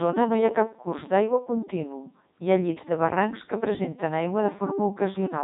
zona no hi ha cap curs d'aigua continu, hi ha llits de barrancs que presenten aigua de forma ocasional.